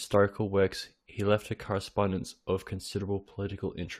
historical works he left a correspondence of considerable political